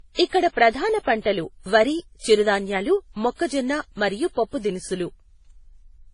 ఇక్కడ ప్రధాన పంటలు వరి, చిరుధాన్యాలు, మొక్కజొన్న, మరియు పప్పుదినుసులు.